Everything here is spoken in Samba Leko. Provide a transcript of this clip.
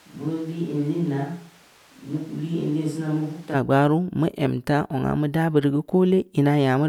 mu lii in liin ya, mu lii inliin siina mu vug ta gbaruu, mu em ta zong aah mu daa bur ii geu koole, ina nya mu